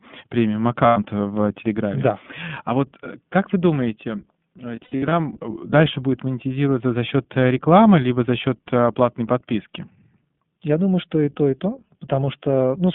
премиум аккаунт э, в Телеграме. Да. А вот э, как вы думаете, Телеграм дальше будет монетизироваться за счет рекламы либо за счет платной подписки? Я думаю, что и то, и то. Потому что, ну,